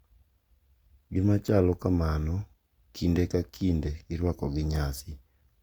Gimachalo kamano kinde ka kinde irwako gi nyasi,